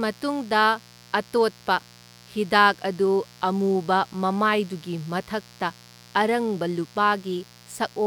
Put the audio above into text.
ꯃꯇꯨꯡꯗ ꯑꯇꯣꯠꯄ ꯍꯤꯗꯥꯛ ꯑꯗꯨ ꯑꯃꯨꯕ ꯃꯃꯥꯏꯗꯨꯒꯤ ꯃꯊꯛꯇ ꯑꯔꯪꯕ ꯂꯨꯄꯥꯒꯤ ꯁꯛꯑꯣꯡ